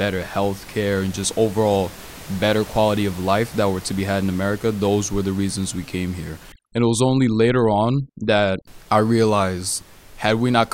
better health care, and just overall better quality of life that were to be had in America, those were the reasons we came here. And it was only later on that I realized had we not